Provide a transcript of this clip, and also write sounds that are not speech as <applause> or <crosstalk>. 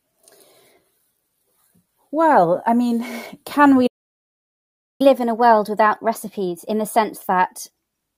Well, I mean, <sighs> can we live in a world without recipes in the sense that